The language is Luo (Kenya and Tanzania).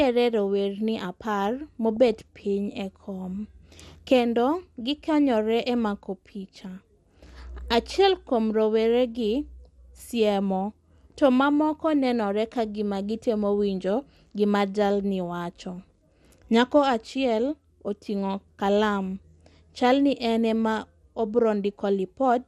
rowerni apar mobet piny e kom, kendo gikonyore e mako picha, achiel kuom roweregi siemo, to mamoko nenore ka gima gitemo winjo gima jalni wacho. Nyako achiel oting'o kalam, chalni en ema obro ndiko lipot